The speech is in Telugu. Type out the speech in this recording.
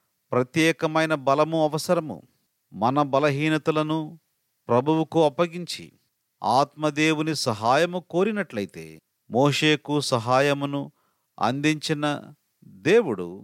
ప్రత్యేకమైన బలము అవసరము మన బలహీనతలను ప్రభువుకు అప్పగించి ఆత్మదేవుని సహాయము కోరినట్లయితే మోషేకు సహాయమును అందించిన దేవుడు